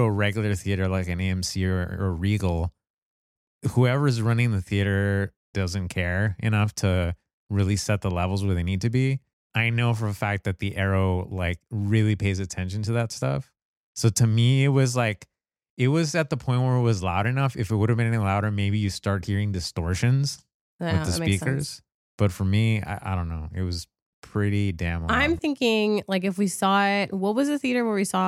a regular theater like an AMC or, or Regal, whoever's running the theater doesn't care enough to really set the levels where they need to be. I know for a fact that the Aero like really pays attention to that stuff. So to me, it was like it was at the point where it was loud enough. If it would have been any louder, maybe you start hearing distortions yeah, with the speakers. But for me, I, I, don't know. It was pretty damn. Loud. I'm thinking like if we saw it, what was the theater where we